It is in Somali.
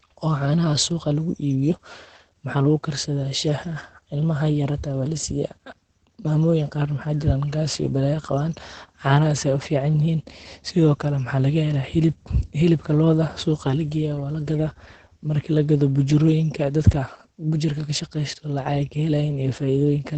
oo canaha suuqa lagu ibiiyo, maxaa lagu karsadhaa shaha, ilmaha yar yar hata waa lasiyaa, mamoyin qaar waxaa jiran gaas iyo balaya qawan, canahas ayey u fican yihin, sithokale maxaa laga hela hlib, hilibka looda suuqa aya lageya waa lagadaa, marki lagadho bujuroyiinka hilibka kashaqeysto lacag ayey kahelayiin, iyo faidhoyin